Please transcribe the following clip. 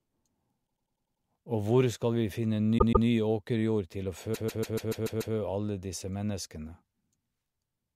Og hvor skal vi finne ny åkerjord til å fø alle disse menneskene?